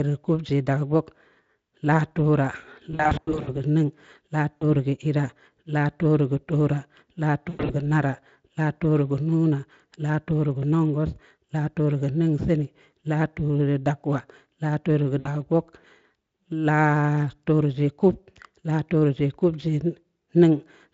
irr kup jai daguup la tuura la tuuru gue neng la tuura gue ii ra la tuuru gue tuura la tuuru gue naara la tuuru gue nuuna la tuuru gue nungus la tuuru gue neng sii nii la tuuru gue dagup la tuuru gae ta tuuru gai kup la tuuru jai kup jai neng